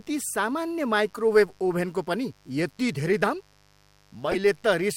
यति सामान्य माइक्रोवेभ ओभेनको पनि यति धेरै दाम? मैले त